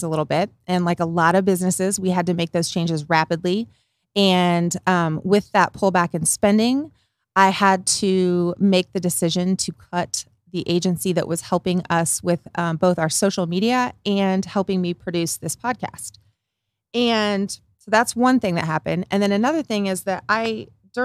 a little bit. And like a lot of businesses, we had to make those changes rapidly. And um, with that pullback in spending, I had to make the decision to cut the agency that was helping us with um, both our social media and helping me produce this podcast. And that's one thing that happened. And then another thing is that I,